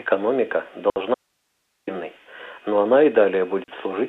Экономика должна эффективной, но она и далее будет служить